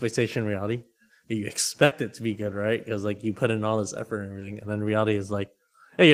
expectation, reality. You expect it to be good, right? Because like you put in all this effort and everything, and then reality is like, hey, you're